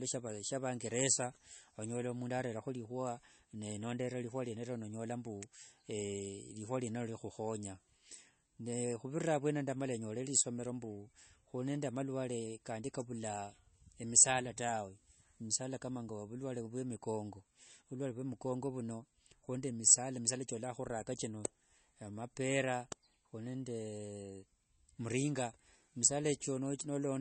mushialo shia vaengeresa, onyola mundu arereho rihuwa, naye nondorera rihua riene ero nonyola mbu erihua riene ero rihuhonya, naye huvirira avwene ao ndamala enyole risomero mbu huri nende amalware kandi kavula emisala tawe, omusala kama nge ovulware vwo mukongo, vulware vwo mukongo vuno huri nde misala, misala chololanga huraka chino, amapera, huri nende muringa, misala echo nolonderera